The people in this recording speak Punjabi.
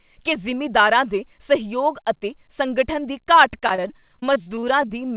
ਕੀ ਜ਼ਿਮੀਂਦਾਰਾਂ ਦੇ ਸਹਿਯੋਗ ਅਤੇ ਸੰਗਠਨ ਦੀ ਘਾਟ ਕਾਰਨ ਮਜ਼ਦੂਰਾਂ ਦੀ